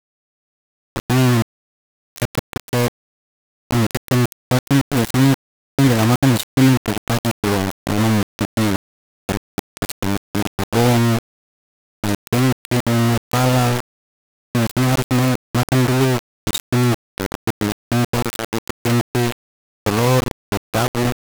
Makanan yang dapat percaya meningkatkan kekuatan tu biasanya tong jaga makan nasi kuning pagi-pagi kalu memang mo pigi beraktivitas kaya mo pi di kabong nae cengke deng nae pala itu biasanya harus nae makan dulu nasi kuning baru dia pe nasi kuning tu harus ada depe tempe tolor dabu-dabu